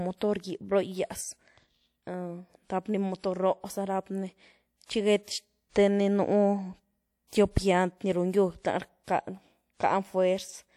motor gyb ro’yias, rap ny motor rooh za rap ny, txi gét xteny nu’ tiop gyant ni run gywd lany rcany-rcany fuerz,